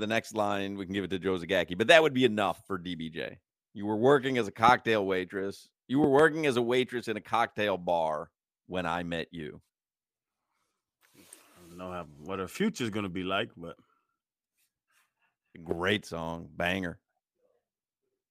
the next line. We can give it to Joe Zagacki, but that would be enough for DBJ. You were working as a cocktail waitress. You were working as a waitress in a cocktail bar when I met you. I don't know how, what her future is going to be like, but great song, banger.